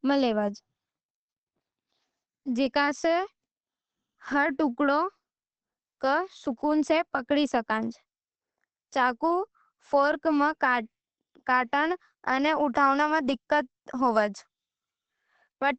में लेवे, जणसें थूं हर टुकड़ा ने सुकून सै पकड़े रहो। चाकू-फोर्क में काटण अने उठाण में दिक्कत होवे, पर